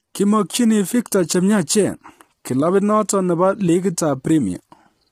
"Kimmokyini Victor chemwachen," kilabit noton nebo ligitab Premia